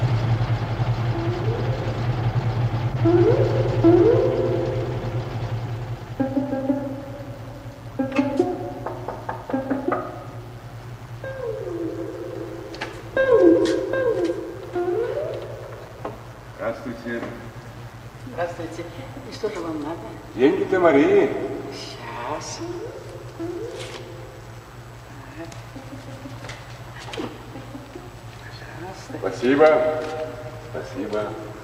Здравствуйте. Здравствуйте. И что же вам надо? Деньги-то Марии. Сейчас. Спасибо. Спасибо.